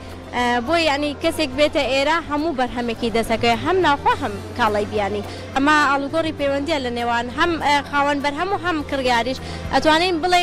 بۆ یعنی کەسێک بێتە ئێرە هەموو بەرهەمێکی دەسەکەی هەم ناخوا هەم کاڵی بیانی ئەما ئالگۆری پەیوەندیە لە نێوان هەم خاوەن بەرهەم و هەم کردگاریش ئەتوانین بڵین